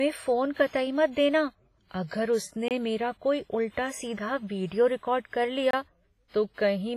में फ़ोन कतई मत देना। अगर उसने मेरा कोई उल्टा सीधा वीडियो रिकॉर्ड कर लिया तो कहीं